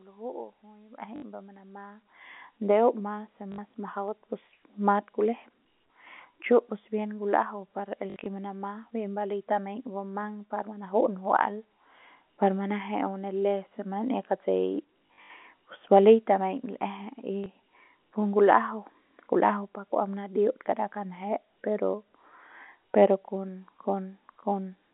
luju'u jui bae'eje ne manama ndeu mas se mas majaut pus mat kulejem chu'u pus bien ngul'ajau par el ke manama bien balei tameiñ bumang par manaju'u njua'al par manaje'eu ne le se manan'ia katsei pus balei tameiñ l'eje y pu ngul'ajau, ngul'ajau pa kua manadiu'ut karat kanjet pero pero kon kon kon